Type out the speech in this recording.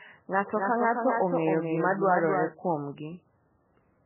Ng’ato ka ng’ato ong’eyo gima dwarore kuomgi .